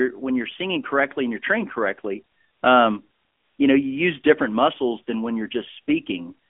you're when you're singing correctly and you're trained correctly, um, you know, you use different muscles than when you're just speaking